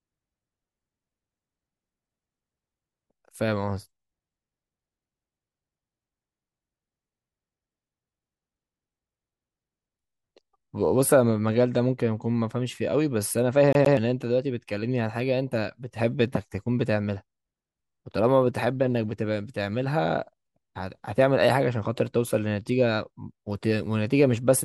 فاهم قصدي ب- بص انا المجال ده ممكن يكون ما فهمش فيه قوي بس انا فاهم ان انت دلوقتي بتكلمني عن حاجه انت بتحب انك تكون بتعملها وطالما بتحب انك بتبقى بتعملها هت- هتعمل اي حاجه عشان خاطر توصل لنتيجه وت... ونتيجه مش بس